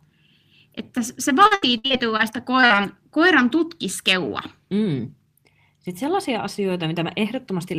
että se vaatii tietynlaista koiran, koiran tutkiskeua. Mm. Sitten sellaisia asioita, mitä mä ehdottomasti